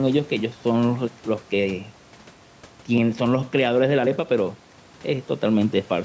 ellos que ellos son los, los que quien son los creadores de la arepa, pero es totalmente falso.